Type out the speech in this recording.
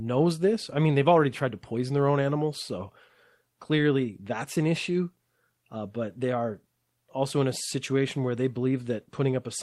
knows this. I mean, they've already tried to poison their own animals, so clearly that's an issue. Uh, but they are also in a situation where they believe that putting up a